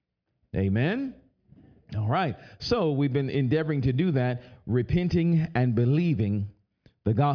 Amen. All right. So we've been endeavoring to do that, repenting and believing the